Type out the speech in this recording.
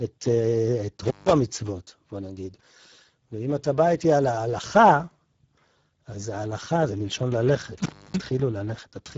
את, אה, את המצוות, בוא נגיד. ואם אתה בא איתי על ההלכה, אז ההלכה זה מלשון ללכת. תתחילו ללכת, תתחילו